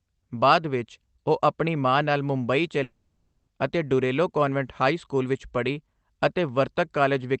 ਬਾਅਦ ਵਿੱਚ ਉਹ ਆਪਣੀ ਮਾਂ ਨਾਲ ਮੁੰਬਈ ਚਲੀ ਅਤੇ ਡੁਰੇਲੋ ਕਾਨਵੈਂਟ ਹਾਈ ਸਕੂਲ ਵਿੱਚ ਪੜ੍ਹੀ ਅਤੇ ਵਰਤਕ ਕਾਲਜ